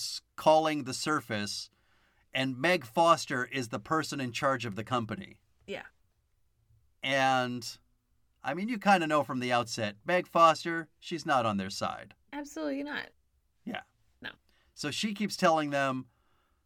calling the surface, and Meg Foster is the person in charge of the company. Yeah. And, I mean, you kind of know from the outset, Meg Foster, she's not on their side. Absolutely not. Yeah. No. So she keeps telling them,